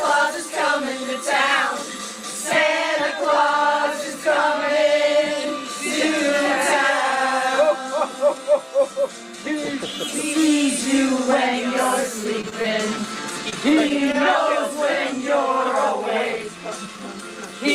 Claus is coming to town. Santa Claus is coming to town. He sees you when you're sleeping. He knows.